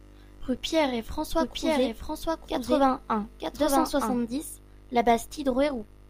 Rue Pierre et François Crouzet, quatre-vingt-un, deux cent soixante-dix Labastide-Rouairoux